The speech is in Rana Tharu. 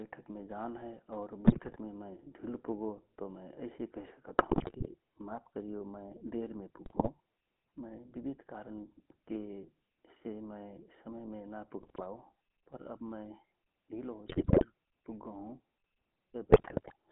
बैठकमे जान हए और बैठकमे मय ढिलो पुगो तव मय ऐसे कहि सकत हौ माफ करियो मय देर मे पुगो मय विविध कारण के काम से मय समय मे ना पुगपाओ पर अव मय ढिलो होइसे फिर पुग्गौ हौ । अव बैठक